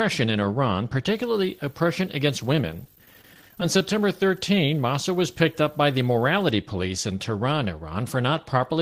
oppression in Iran, particularly oppression against women. On September 13, Mahsa was picked up by the morality police in Tehran, Iran, for not properly